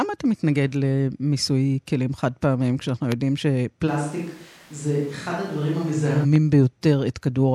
אתה מתנגד למיסוי כלים חד פעמיים, כשאנחנו יודעים שפלסטיק זה אחד הדברים המזהמים ביותר את כדור